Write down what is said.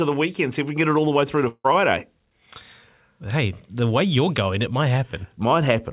to the weekend, see if we can get it all the way through to Friday. Hey, the way you're going, it might happen. Might happen.